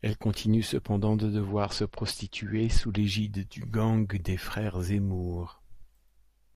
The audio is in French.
Elle continue cependant de devoir se prostituer, sous l'égide du gang des frères Zemmour.